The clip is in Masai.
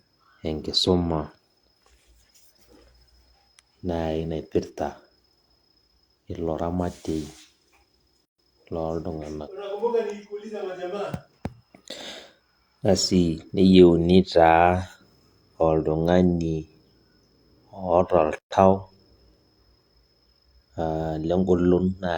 enkisuma nai naipirta ilo ramatie na loltunganak neyieuni nai oltungani oota oltau lengolon